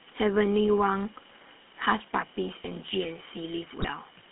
Heavenly Wang Hush Puppies and G N C Live Well